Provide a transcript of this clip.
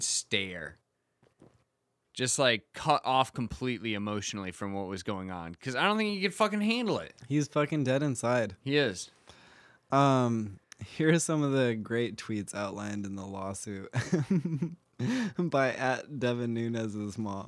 stare. Just like cut off completely emotionally from what was going on. Cause I don't think he could fucking handle it. He's fucking dead inside. He is. Um, here are some of the great tweets outlined in the lawsuit by at Devin Nunez's mom.